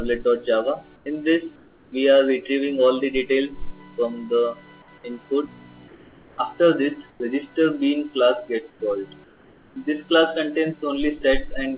servlet.java in this we are retrieving all the details from the input after this register bean class gets called this class contains only set and